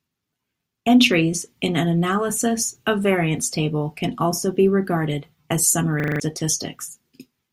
Entries in an analysis of variance table can also be regarded as summary statistics.